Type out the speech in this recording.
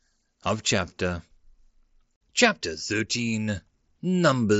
of chapter. Chapter 13 Numbers.